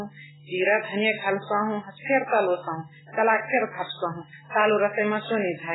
जिरा धनीया गहसाहु हसे फेरी चलोसहु । चलाके फेरी झापासाहु । तालु रहसाइ मासुवा निझाइ